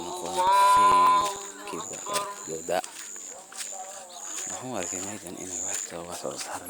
mudaha ruun way